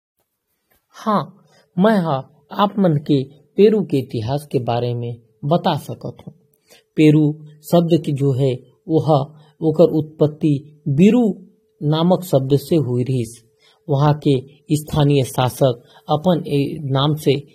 पेरू के इतिहास बहुत पुराना हावय। इहां कई ठिन ऐतिहासिक स्थल हे। पेरू के ऐतिहासिक महत्ता के बारे म जानकारी। पेरू म पन्द्रह हजार बछर पहिली ले लोगन मन राहत हे। पेरू म कई सभ्यता विकसित होइस जइसे चाविन, मोचे, नास्का, वारी,